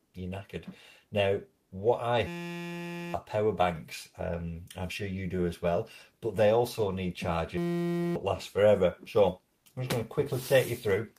you're knackered. Now, what I are power banks. Um, I'm sure you do as well, but they also need charging. don't last forever. So I'm just going to quickly take you through